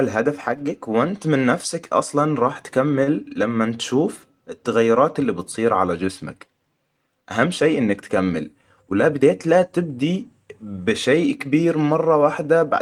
الهدف حقك وإنت من نفسك اصلاً راح تكمل لمن تشوف التغيرات اللي بتصير على جسمك. أهم شي إنك تكمل ولا بديت لا تبدي بشيء كبير مره واحدة